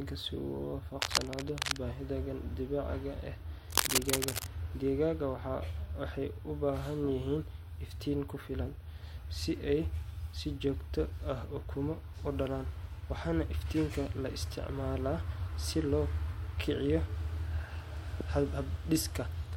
si uu u waafaqsanaado baahida dabiiciga ah ee digaagga. Digaagga waxay u baahan yihiin iftiin ku filan si ay si joogto ah ukumo u dhalaan, waxaana iftiinka la isticmaalaa si loo kiciyo habdhiska